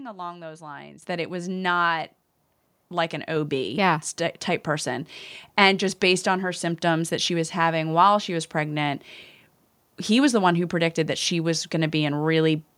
along those lines that it was not like an OB yeah. st- type person. And just based on her symptoms that she was having while she was pregnant, he was the one who predicted that she was going to be in really